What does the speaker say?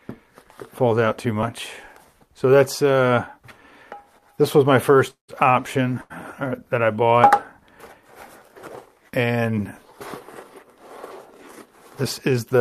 falls out too much. So that's uh, this was my first option uh, that I bought. And this is